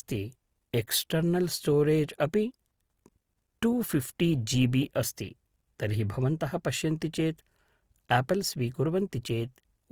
external storage अपि two fifty GB अस्ति तर्हि भवन्तः पश्यन्ति चेत् आपल् स्वीकुर्वन्ति चेत्